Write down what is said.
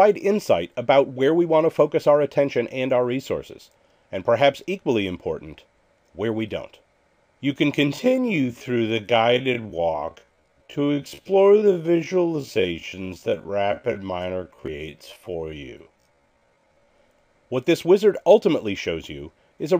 insight about where we want to focus our attention and our resources, and perhaps equally important, where we don't. You can continue through the guided walk to explore the visualizations that RapidMiner creates for you. What this wizard ultimately shows you is a